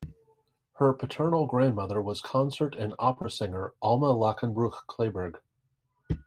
Her paternal grandmother was concert and opera singer Alma Lachenbruch Clayburgh.